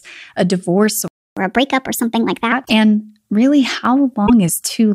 a divorce or a breakup or something like that. And really, how long is too